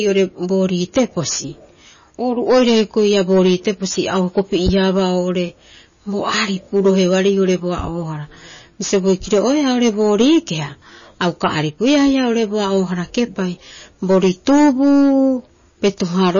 oo'ore boorii teposi. Oru oira hioko'i ii'aa boori teposi a o hokopi'e- haabaa oo'ore bo aripu rohearei oo'ore boaoohara. Bisio boikiro oea oo'ore boori keha, a uka aripuia haia oo'ore boa oohara kepai. Bo ritubuu petu- haaroerii